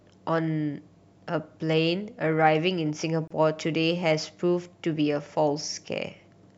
on a plane arriving in Singapore today has prove to be a false scare